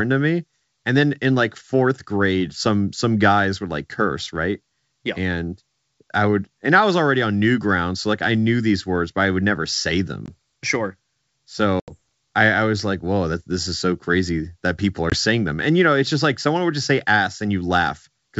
yeah. to me. And then in like fourth grade, some some guys would like curse, right? Yeah. And I would and I was already on new ground, so like I knew these words, but I would never say them. Sure. So I, I was like, whoa, that, this is so crazy that people are saying them. And, you know, it's just like someone would just say ass and you laugh because